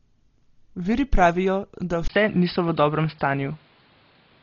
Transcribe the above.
Viri pravijo, da vse niso v dobrem stanju.